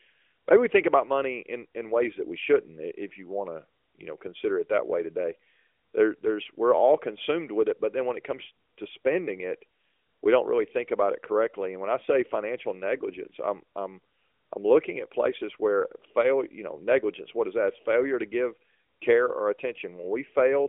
Maybe we think about money in, in ways that we shouldn't. If you want to, you know, consider it that way today, there there's we're all consumed with it. But then when it comes to spending it, we don't really think about it correctly. And when I say financial negligence, I'm I'm I'm looking at places where fail, you know, negligence. What is that? It's failure to give care or attention, when we fail